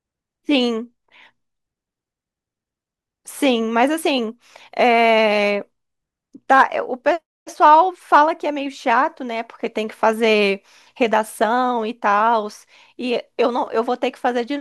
Sim, sim, mas assim. eh, Tá, é, o pe- pessoal fala que é meio chato, né? Porque tem que fazer redação e tal. E eu não, eu vou ter que fazer de